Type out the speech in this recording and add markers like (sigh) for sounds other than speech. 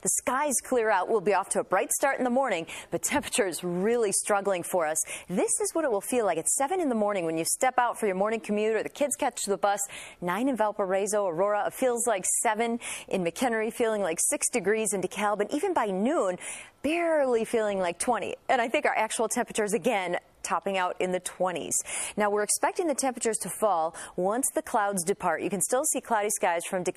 the skies clear out. We'll be off to a bright start in the morning, but (laughs) temperature is really struggling for us. This is what it will feel like at 7 in the morning when you step out for your morning commute or the kids catch the bus. 9 in Valparaiso, Aurora, feels like 7 in McHenry, feeling like 6 degrees in DeKalb, and even by noon, barely feeling like 20. And I think our actual temperatures again topping out in the 20s. Now we're expecting the temperatures to fall once the clouds depart. You can still see cloudy skies from